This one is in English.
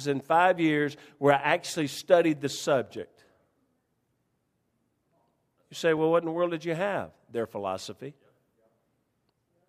in five years where I actually studied the subject. You say, well, what in the world did you have? Their philosophy.